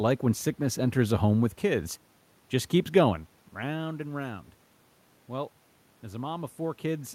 like when sickness enters a home with kids. Just keeps going, round and round. Well, as a mom of four kids,